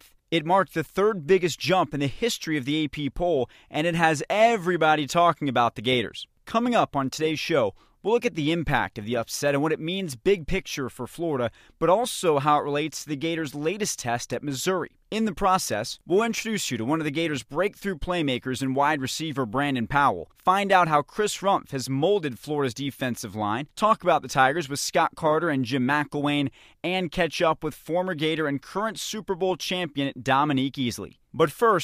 It marked the third biggest jump in the history of the AP poll, and it has everybody talking about the Gators. Coming up on today's show, we'll look at the impact of the upset and what it means big picture for Florida, but also how it relates to the Gators' latest test at Missouri. In the process, we'll introduce you to one of the Gators' breakthrough playmakers and wide receiver Brandon Powell, find out how Chris Rumph has molded Florida's defensive line, talk about the Tigers with Scott Carter and Jim McElwain, and catch up with former Gator and current Super Bowl champion Dominique Easley. But first,